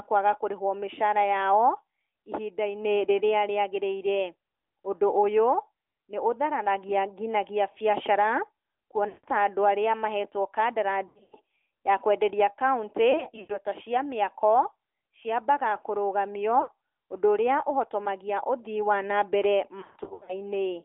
kwaga kũrĩhwo mĩcara yao ihinda-inĩ rĩrĩa rĩagĩrĩire. Ũndũ ũyũ nĩ ũthararagia nginyagia biacara kũona ta andũ arĩa mahetwo kandarathi ya kwenderia kaũntĩ indo ta cia mĩako ciambaga kũrũgamio, ũndũ ũrĩa ũhotomagia ũthii wa na mbere matũra-inĩ.